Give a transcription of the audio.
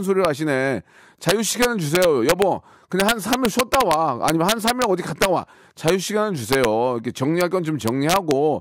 소리를 하시네 자유 시간을 주세요 여보 그냥 한 3일 쉬었다 와. 아니면 한 3일 어디 갔다 와. 자유 시간을 주세요. 이렇게 정리할 건 좀 정리하고